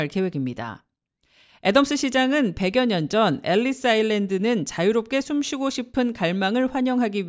계획입니다. 애덤스 시장은 100여 년 전 앨리스 아일랜드는 자유롭게 숨쉬고 싶은 갈망을 환영하기